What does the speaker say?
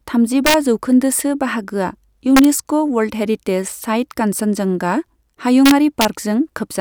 थामजिबा जौखोन्दोसो बाहागोआ UNESCO world heritage site Kanchenjunga हायुंआरि पार्कजों खोबजानाय।